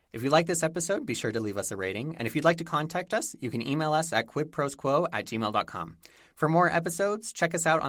If you like this episode, be sure to leave us a rating. And if you'd like to contact us, you can email us at quidprosequo at gmail.com. For more episodes, check us out on